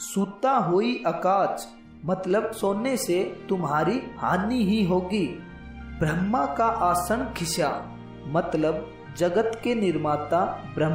सुता हुई अकाच मतलब सोने से तुम्हारी हानि ही होगी ब्रह्मा का आसन खिसा मतलब जगत के निर्माता ब्रह्मा